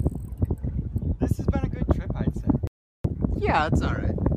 Yeah, it's all right.